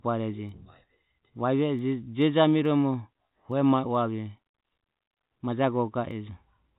bareje vaive e jejamiromo hue mae uave majae gore ga e jo.